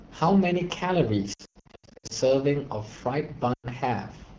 how many calories does a serving of Fried Bun have